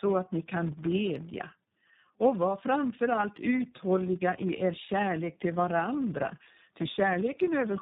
så att ni kan bedja och var framför allt uthålliga i er kärlek till varandra, ty kärleken